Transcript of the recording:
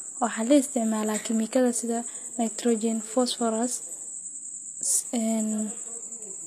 waxaa la isticmaala kemikada